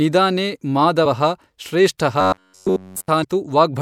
ನಿದಾನೇ ಮಾಧವಃ ಶ್ರೇಷ್ಠಃ ಸೂತ್ರಸ್ಥಾನೇತು